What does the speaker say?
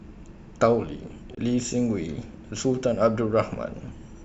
Tao Li Lee Seng Wee and Sultan Abdul Rahman